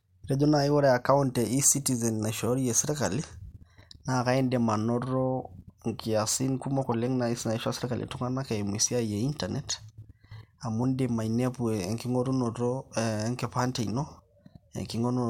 Kitejo naaji ore account e Ecitezen naishooyie serkali naa kaindim anoto nkiasin kumok oleng' naai naisho serkali iltung'anak eimu esiai e Internet, amu indim ainepu enking'orunoto enkipande ino, enking'orunoto